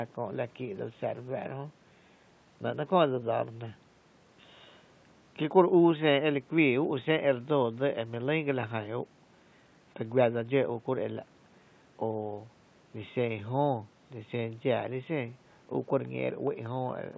kö ‘la ki e dselo a re fáá’ra jö, nɇ ‘nɇɇ’ köö e dse dsáána jná ki u kuru’ xen i li kuíi ú’ xe’n e re dsóo dsi e jmí’ lyn ga la jan ú’ re güadsa dxó u ku la’ o li xen jöö li xen dxáá u kuru’ ñi e re uï’ jöö e